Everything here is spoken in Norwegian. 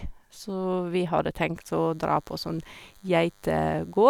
Så vi hadde tenkt å dra på sånn geitegård.